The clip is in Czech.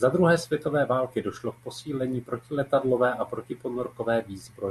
Za druhé světové války došlo k posílení protiletadlové a protiponorkové výzbroje.